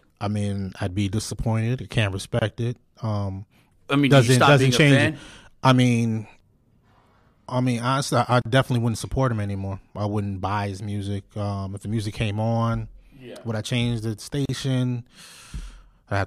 I mean, I'd be disappointed. I can't respect it. Um, I mean, doesn't, doesn't change It. I mean, I mean, honestly, I definitely wouldn't support him anymore. I wouldn't buy his music. Um, if the music came on, yeah. would I change the station? I have